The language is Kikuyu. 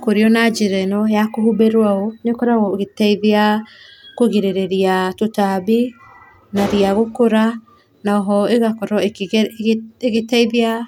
ĩrakũrio na njĩra ĩno ya kũhumbĩrwo ũũ nĩ ĩkoragwo ũgĩteithia kũgirĩrĩria tũtambi na ria gũkũra, na oho ĩgakorwo ĩgĩteithia